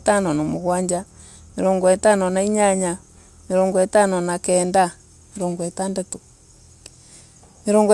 itano na mugwanja. mirongo itano na inyanya. mirongo itano na kenda. mirongo itandatu. Mirongo